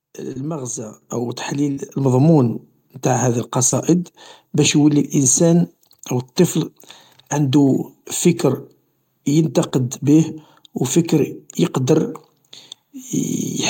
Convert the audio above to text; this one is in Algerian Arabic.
المغزى او تحليل المضمون نتاع هذ القصائد باش يولي الإنسان او الطفل عندو فكر ينتقد بيه و فكر يقدر